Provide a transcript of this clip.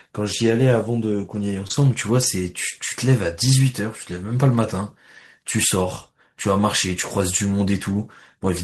quand j'y allais avant de qu'on y aille ensemble, tu vois, c'est, tu, tu te lèves à dix huit heures tu te lèves même pas le matin, tu sors, tu vas marcher, tu croises du monde et tout. Bon,